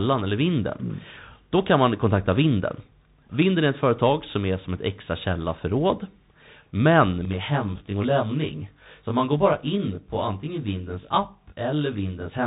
eller vinden. Mm. Då kan man kontakta vinden. Vinden är ett företag som är som ett extra källaförråd. Men med hämtning och lämning. Så man går bara in på antingen vindens app eller vindens